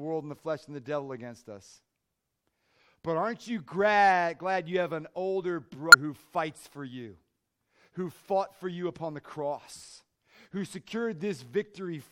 world and the flesh and the devil against us. But aren't you glad, glad you have an older brother who fights for you, who fought for you upon the cross, who secured this victory